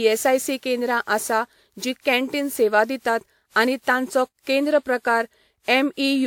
ESIC केंद्रां आसा जीं कॅन्टीन सेवा दितात आनी तांचो केंद्र प्रकार एमइयूडी